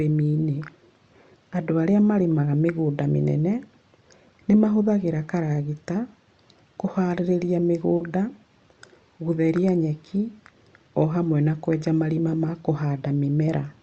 ũrĩmiinĩ. Andũ arĩa marĩmaga mĩgũnda mĩnene, nĩmahũthagĩra karagita, kũharĩrĩria mĩgũnda, gũtheria nyeki, ohamwe na kwenja marima ma kũhanda mĩmera.